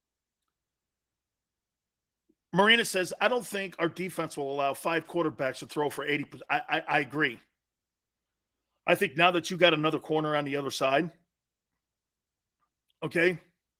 Marina says, I don't think our defense will allow five quarterbacks to throw for 80. I, I, I agree. I think now that you got another corner on the other side, okay,